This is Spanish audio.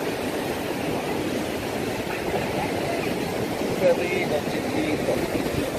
rico, chiquito.